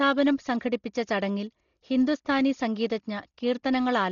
സംസ്ഥാപനം സംഘടിപ്പിച്ച ചടങ്ങിൽ ഹിന്ദുസ്ഥാനി സംഗീതജ്ഞ കീർത്തനങ്ങളാലപിച്ചു